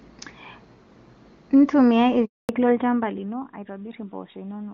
Ntumiya lolchaba lino atobir imposhoo inono